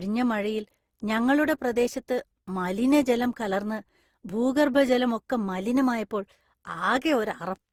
കഴിഞ്ഞ മഴയിൽ ഞങ്ങളുടെ പ്രദേശത്ത് മലിനജലം കലർന്ന് ഭൂഗർഭജലമൊക്ക മലിനമായപ്പോൾ ആകെ ഒരു അറപ്പ്